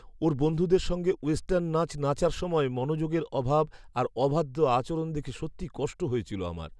ওর বন্ধুদের সঙ্গে ওয়েস্টার্ন নাচ নাচার সময় মনোযোগের অভাব আর অবাধ্য আচরণ দেখে সত্যিই কষ্ট হয়েছিল আমার।